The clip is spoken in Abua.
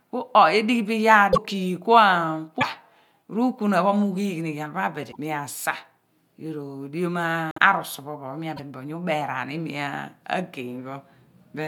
ku edi ghi bo iyaar ko kugh ku ruukuhna pho mi ughiigh ni iyal pho abu li mi asa your ohleom arusu pho ophon pho mi abem bo mo ubeeraan iimi ageu pho bin